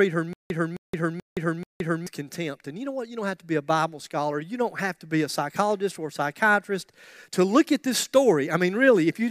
her with contempt. And you know what? You don't have to be a Bible scholar. You don't have to be a psychologist or a psychiatrist to look at this story. I mean, really, if you